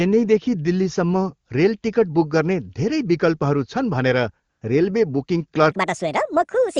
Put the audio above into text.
चेन्नईदेखि दिल्लीसम्म rail ticket book गर्ने धेरै विकल्पहरू छन् भनेर रेलवे बुकिङ क्लर्कबाट सुनेर म खुसी